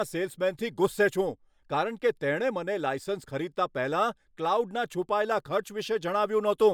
સેલ્સમેનથી ગુસ્સે છું, કારણ કે તેણે મને લાયસન્સ ખરીદતા પહેલાં ક્લાઉડના છુપાયેલા ખર્ચ વિશે જણાવ્યું ન હતું.